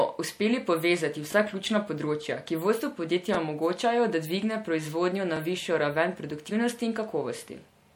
uspeli povezati vsa ključna področja, ki vodstvu podjetja omogočajo, da dvigne proizvodnjo na višjo raven produktivnosti in kakovosti.